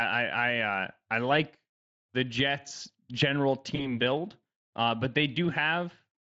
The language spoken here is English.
I I, uh, I like the Jets general team build. Uh, but they do have